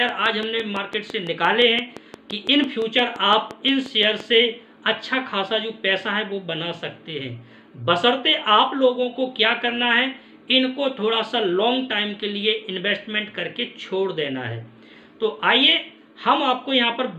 आज हमने मार्केट से निकाले हैं कि इन फ्यूचर आप इन शेयर से अच्छा खासा जो पैसा है वो बना सकते हैं बसरते आप लोगों को क्या करना है इनको थोड़ा सा लॉन्ग टाइम के लिए इन्वेस्टमेंट करके छोड़ देना है तो आइए हम आपको यहाँ पर